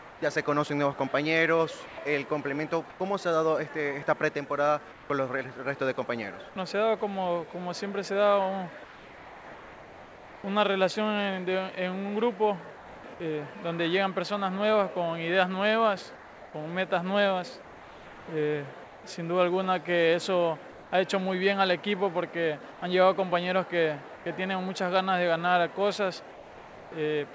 ya se conocen nuevos compañeros, el complemento, ¿cómo se ha dado este, esta pretemporada con los restos de compañeros? No se ha dado como, como siempre se da una relación en, un grupo eh, donde llegan personas nuevas con ideas nuevas, con metas nuevas. Eh, sin duda alguna que eso ha hecho muy bien al equipo porque han llevado compañeros que, tienen muchas ganas de ganar cosas eh,